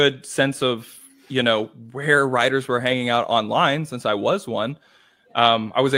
good sense of, you know, where writers were hanging out online, since I was one, um, I was